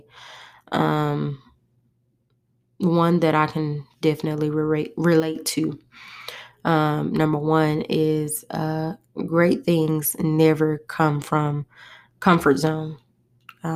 Um, one that I can definitely re- relate to. Um, number one is uh, great things never come from comfort zone.